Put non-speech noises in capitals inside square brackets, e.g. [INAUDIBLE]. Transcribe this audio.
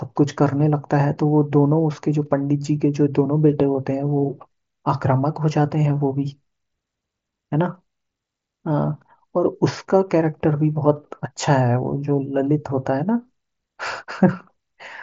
सब कुछ करने लगता है तो वो दोनों उसके जो पंडित जी के जो दोनों बेटे होते हैं वो आक्रामक हो जाते हैं वो भी है ना हाँ और उसका कैरेक्टर भी बहुत अच्छा है वो जो ललित होता है ना [LAUGHS]